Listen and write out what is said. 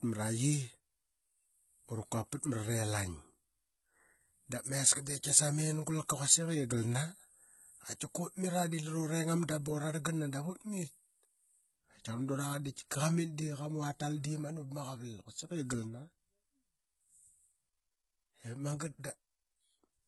mra qi da ura qua pat ma raritang dap ma eska dii qatkias ama enugulka quasik i galna. Qatika ut mira dii lira ureng ama dam ba nga rarang ana davut unit. Qatkia qarl uraqa dii madu qa mu aa tlal dii imanu vama qaval quasik i galna. Ip magat da